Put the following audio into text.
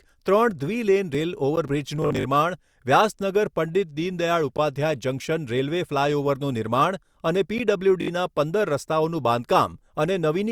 ત્રણ દ્વિ lane rail ઓવરબ્રિજનું નિર્માણ વ્યાસનગર પંડિત દીનદયાળ ઉપાધ્યાય જંકશન રેલવે ફ્લાયઓવરનું નિર્માણ અને પીડબ્લ્યુડીના પંદર રસ્તાઓનું બાંધકામ અને